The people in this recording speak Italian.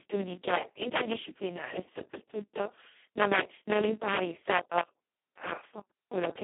studi che è interdisciplinare, soprattutto dove non impari solo a fare quello